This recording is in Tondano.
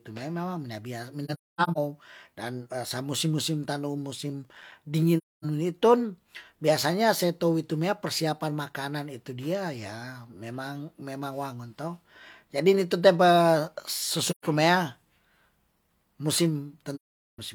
itu memang me nebiar minanaramo dan samusim- musim tanu musim dingin tan witun biasanya se tou itu mea persiapan makanan itu dia ya memang memang wangun toh. jadi witu te pa sesuai kumea musim tentang musim